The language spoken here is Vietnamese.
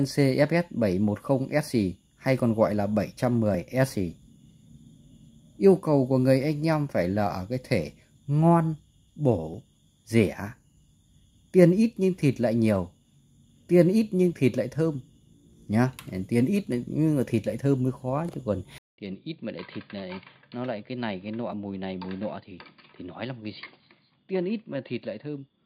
CFS 710SC hay còn gọi là 710SC. Yêu cầu của người anh em phải là ở cái thể ngon, bổ, rẻ. Tiền ít nhưng thịt lại nhiều. Tiền ít nhưng thịt lại thơm. Nhá, tiền ít nhưng mà thịt lại thơm mới khó chứ còn tiền ít mà lại thịt này nó lại cái này cái nọ mùi này mùi nọ thì thì nói làm cái gì. Tiền ít mà thịt lại thơm,